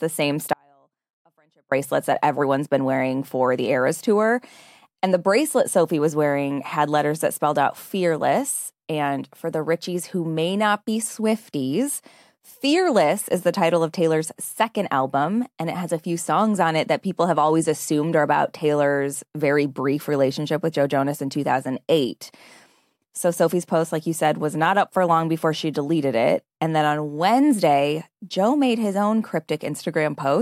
the same style bracelets that everyone's been wearing for the Eras tour. And the bracelet Sophie was wearing had letters that spelled out fearless and for the Richies who may not be Swifties, Fearless is the title of Taylor's second album, and it has a few songs on it that people have always assumed are about Taylor's very brief relationship with Joe Jonas in 2008. So Sophie's post, like you said, was not up for long before she deleted it. And then on Wednesday, Joe made his own cryptic Instagram post.